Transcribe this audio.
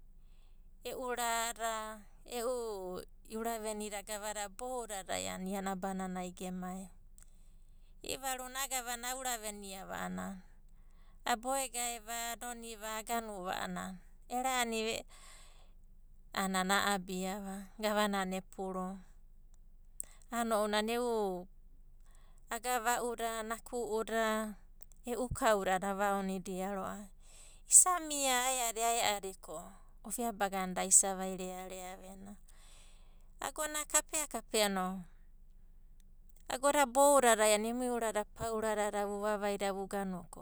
e'u rada mai e'u iuravenida gavadada boudadai a'ana iana abananai gemai va. I'ivaru na a'a gavana auraveniva a'anana a'ana, aboe gae va, anoniva eraniva a'ana a'abiava, gavanana epuruvia. A'ana ounanai e'u, agava'uda, naku'uda, e'u kauda a'ana avoanodia ro'ava isa mia ae'adi ae'adi ko, ovia bagana da isa vairerea vena. Agona kapea kapea no, agoda boudadai a'ana emui urada pauradada vuvavaida ko